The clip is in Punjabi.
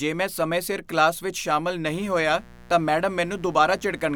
ਜੇ ਮੈਂ ਸਮੇਂ ਸਿਰ ਕਲਾਸ ਵਿੱਚ ਸ਼ਾਮਲ ਨਹੀਂ ਹੋਇਆ, ਤਾਂ ਮੈਡਮ ਮੈਨੂੰ ਦੁਬਾਰਾ ਝਿੜਕਣਗੇ